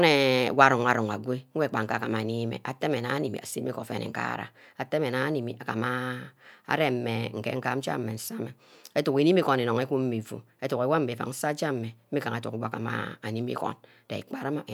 war arong arong ago engwe mme abang ge aguma arong ani-meh atteh mmeh nna animi ase mme ke oven ngahara, atte mmeh nna animi aguma aremeh nge njameh nsa meh edunk wi inim igon inung wun mme ifu adunk wong mme nsa ajemeh mmigaha edunk amang mme animi igon, ge-kpara